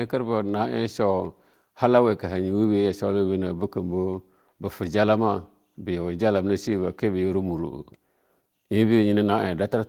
tawa a yam be hanhir ba ya shacawa we bina be ta jacama ba the sheba ba joh ba ta jalama ba jiwun jalab na shebe bekam ke ba yore muruleh eba nye na naeh a dafir